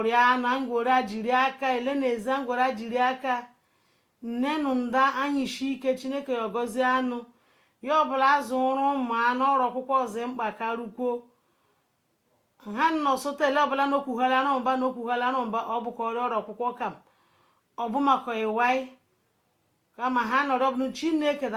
roanu an gura jiden aker nne nu ada anu ishi ahon God nake yo gozinal yazinu kpa karo kwu han nu sol tan kuha la rumoba nu oro okuku chineke ya